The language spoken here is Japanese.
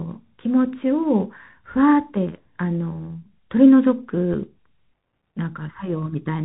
ろう気持ちをふわーってあの取り除くなんか作用みたい